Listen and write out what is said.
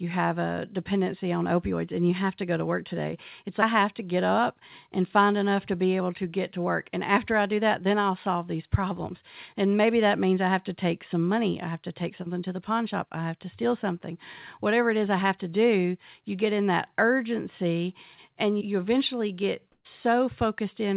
you have a dependency on opioids and you have to go to work today. It's I have to get up and find enough to be able to get to work. And after I do that, then I'll solve these problems. And maybe that means I have to take some money. I have to take something to the pawn shop. I have to steal something. Whatever it is I have to do, you get in that urgency and you eventually get so focused in